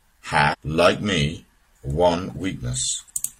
had, like me, one weakness.